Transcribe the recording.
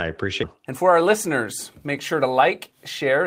I appreciate And for our listeners, make sure to like, share,